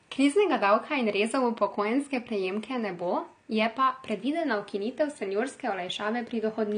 Kriznega davka in rezov v upokojenske prejemke ne bo, je pa predvidena ukinitev seniorske olajšave pri dohodnini.